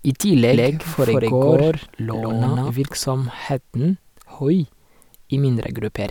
I tillegg foregår lånevirksomheten "Hui" i mindre grupper.